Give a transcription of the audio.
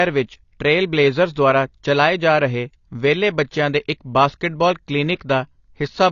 ਵਿੱਚ Trail Blazers ਦੁਆਰਾ ਚਲਾਏ ਜਾ ਰਹੇ ਵਿਹਲੇ ਬੱਚਿਆਂ ਦੇ ਇੱਕ ਬਾਸਕਟਬਾਲ ਕਲੀਨਿਕ ਦਾ ਹਿੱਸਾ